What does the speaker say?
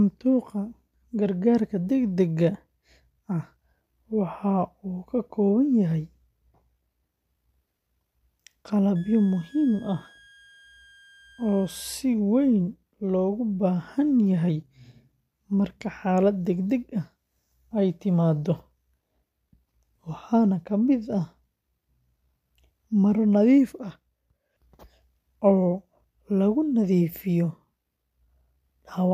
Sanduuqa gargaarka degdegga ah waxa uu ka kooban yahay qalabyo muhiim ah oo si weyn loogu baahan yahay marka xaalad degdeg ah ay timaaddo, waxaana ka mid ah maro nadiif ah oo lagu nadiifiyo